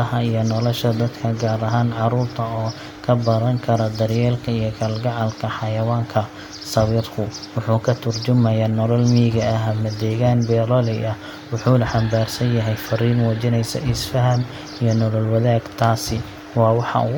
iyo nolosha dadka, gaar ahaan carruurta oo ka baran kara daryeelka iyo kalgacalka xayawaanka. Sawirka wuxuu ka tarjumayaa nolol miyiga ah ama deegaan beeraley ah, wuxuuna xambaarsan yahay fariin muujinaysa isfaham iyo nolol wadaag. Taasi waa waxa ugu